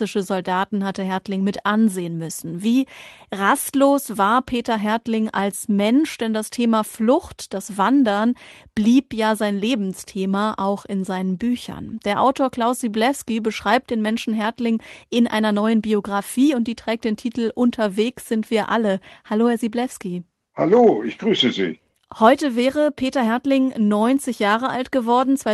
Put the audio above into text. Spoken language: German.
russische Soldaten hatte Hertling mit ansehen müssen. Wie rastlos war Peter Hertling als Mensch, denn das Thema Flucht, das Wandern, blieb ja sein Lebensthema auch in seinen Büchern. Der Autor Klaus Siblewski beschreibt den Menschen Hertling in einer neuen Biografie und die trägt den Titel Unterwegs sind wir alle. Hallo, Herr Siblewski. Hallo, ich grüße Sie. Heute wäre Peter Hertling 90 Jahre alt geworden,